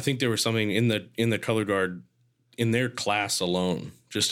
think there was something in the in the color guard in their class alone, just